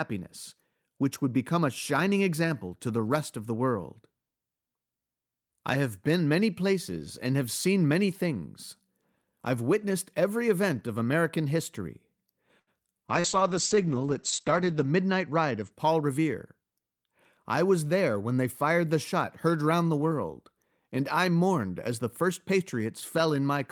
happiness, which would become a shining example to the rest of the world. I have been many places and have seen many things. I've witnessed every event of American history. I saw the signal that started the midnight ride of Paul Revere. I was there when they fired the shot heard round the world, and I mourned as the first patriots fell in my